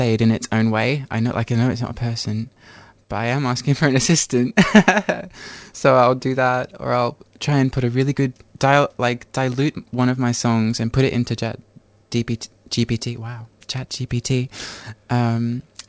it in its own way. I know, like, I know it's not a person, but I am asking for an assistant. so I'll do that, or I'll try and put a really good dial, like, dilute one of my songs and put it into Chat GPT. GPT wow, Chat GPT, um,